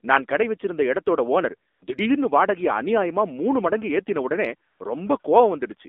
நான் கடை வச்சிருந்த எடத்தோட ஓனர் திடிர்னு வாடகைய அநியாயமா மூணு மடங்கு ஏத்தின ஒடனே ரொம்ப கோவம் வந்துடுச்சு.